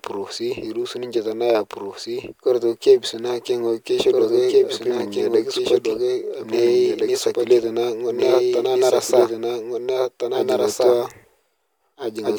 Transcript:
eruhusu ninche tanaa apuro sii kore aitoki KEBS naa keishoo aitoki apim nenia daki supati nasakulet naa tana narasaa ajing